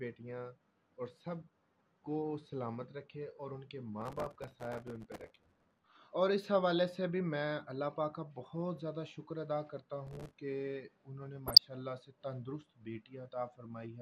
बेटियाँ और सब को सलामत रखे और उनके माँ बाप का साया भी उन पर रखे और इस हवाले से भी मैं अल्लाह पाक का बहुत ज़्यादा शुक्र अदा करता हूँ कि उन्होंने माशाल्लाह से तंदुरुस्त बेटी अदा फरमाई